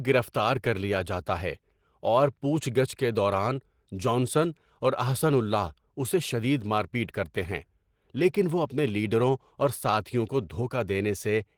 گرفتار کر لیا جاتا ہے اور پوچھ گچھ کے دوران جانسن اور احسن اللہ اسے شدید مار پیٹ کرتے ہیں لیکن وہ اپنے لیڈروں اور ساتھیوں کو دھوکہ دینے سے